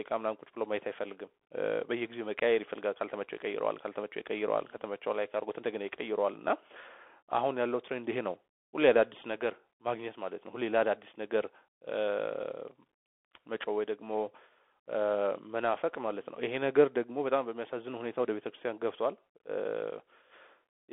ደቂቃ ምናም ቁጭ ብሎ ማየት አይፈልግም በየጊዜው መቀያየር ይፈልጋል ካልተመቸው ይቀይረዋል ካልተመቸው ይቀይረዋል ከተመቸው ላይ ካርጎት እንደገና ይቀይረዋል እና አሁን ያለው ትሬንድ ይሄ ነው ሁሌ አዳዲስ ነገር ማግኘት ማለት ነው ሁሌ ለአዳዲስ ነገር መጮ ወይ ደግሞ መናፈቅ ማለት ነው ይሄ ነገር ደግሞ በጣም በሚያሳዝን ሁኔታ ወደ ቤተክርስቲያን ገብቷል